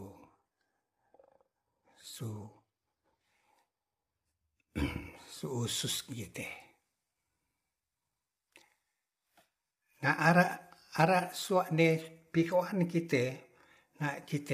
na ara, ara sua'ne pihoan kite na kite